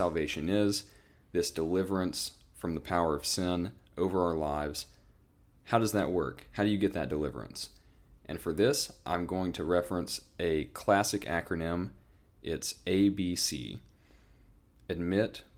salvation is, this deliverance from the power of sin over our lives. How does that work? How do you get that deliverance? And for this, I'm going to reference a classic acronym. It's ABC Admit,